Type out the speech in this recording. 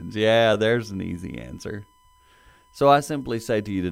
Yeah, there's an easy answer. So I simply say to you today